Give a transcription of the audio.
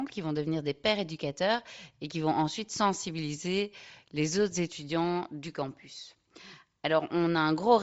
qui vont devenir des pairs éducateurs et qui vont ensuite sensibiliser les autres étudiants du campus. Alors, on a un gros